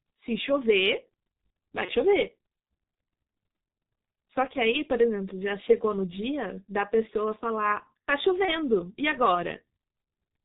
se chover, vai chover. Só que aí, por exemplo, já chegou no dia da pessoa falar: tá chovendo, e agora? O